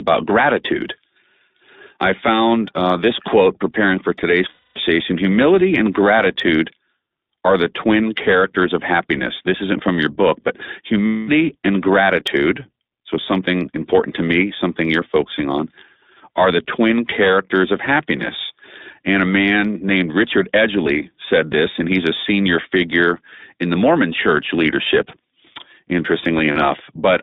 about gratitude. I found uh, this quote preparing for today's conversation Humility and gratitude are the twin characters of happiness. This isn't from your book, but humility and gratitude. So, something important to me, something you're focusing on are the twin characters of happiness. And a man named Richard Edgley said this, and he's a senior figure in the Mormon church leadership, interestingly enough. But